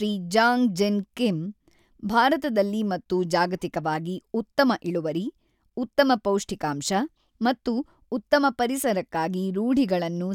Shri Jong Jin Kim, ಭಾರತದಲ್ಲಿ ಮತ್ತು ಜಾಗತಿಕವಾಗಿ ಉತ್ತಮ ಇಳುವರಿ, ಉತ್ತಮ ಪೌಷ್ಟಿಕಾಂಶ ಮತ್ತು ಉತ್ತಮ ಪರಿಸರಕ್ಕಾಗಿ ರೂಢಿಗಳನ್ನು